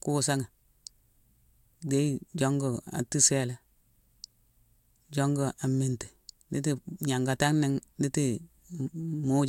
kussa ghi dhéye jongu ghi a tisélé, jongu ghi an mitti. Nditi gnangatamma né ghi, nditi-m-muju